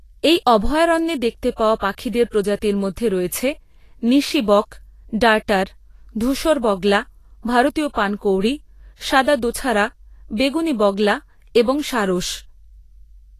এই অভয়ারণ্যে দেখতে পাওয়া পাখিদের প্রজাতির মধ্যে রয়েছে নিশি বক, ডার্টার, ধূসর বগলা, ভারতীয় পানকৌড়ি, সাদা দোছারা, বেগুনি বগলা এবং সারস।